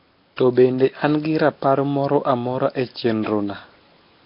to bende an gi rapar moro amora e chenrona